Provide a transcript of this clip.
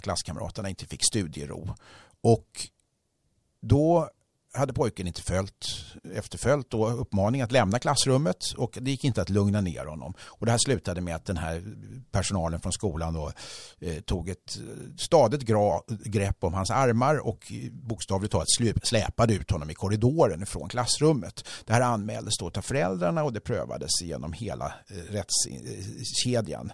klasskamraterna, inte fick studiero. Och då hade pojken inte följt, efterföljt då uppmaning att lämna klassrummet och det gick inte att lugna ner honom. Och det här slutade med att den här personalen från skolan då, eh, tog ett eh, stadigt gra, grepp om hans armar och bokstavligt talat släpade ut honom i korridoren från klassrummet. Det här anmäldes då till föräldrarna och det prövades genom hela eh, rättskedjan